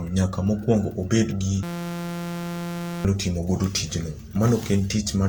nyaka mokuongo obed gi timo godo tijno. Mano ok en tich ma